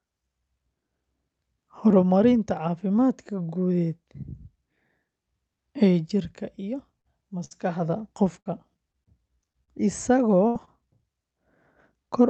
horumarinta caafimaadka guud ee jirka iyo maskaxda qofka, isagoo kor